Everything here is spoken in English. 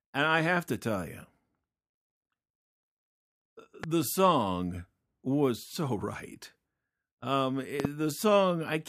and I have to tell you, the song was so right. Um, eh, the song I